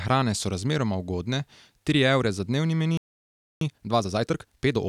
hrane so razmeroma ugodne, tri evre za dnevni meni, dva za zajtrk, pet do